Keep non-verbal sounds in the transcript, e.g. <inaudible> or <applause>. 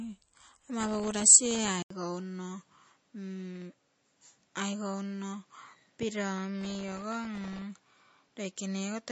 ama pogurasi ee aigou nno, <hesitation> aigou nno piro omi loikenego